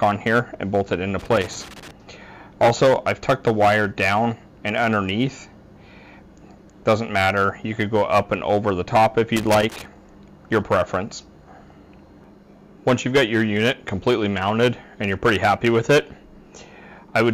on here and bolt it into place. Also, I've tucked the wire down and underneath. Doesn't matter, you could go up and over the top if you'd like your preference. Once you've got your unit completely mounted and you're pretty happy with it, I would